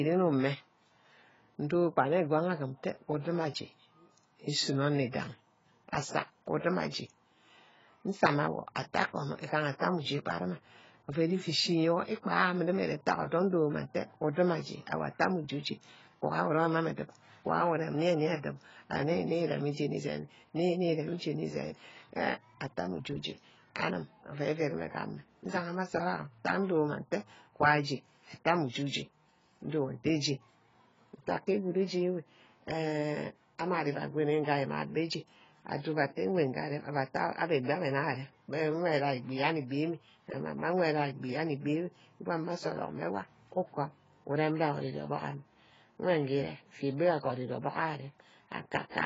umeh dube nne nguang wuna aje j́e usunor anor îdanghí, asack udume'aje, nsah mme awor atte komor ugahe atte ama j́e gbah ouen ívuchi îgeroor îkpagha ani nní́re, udwuma atte wan nnawor aj́e, utte ame uje uje uguha urîom mme amme aduboh, uguha urîom mme amme adubor, nii ni jeme nsia. nni nni urme ame aduboh, atte ame uj́e-uj́e. anim oven uvu rome ke ame, Nshighama Nsortha ntack ndowuma atte wunˈaje, utte ame uj́u-je, Ndo wor atte je. doh akadumeje on enh amedume agori ugo egbí ej́e aba atte wuna arem abba come egbi goh asaro mme nwayo Ncome, ureme dah ere adorn ame. wor nge erí, egbí beh oven Obox ago arem, akaka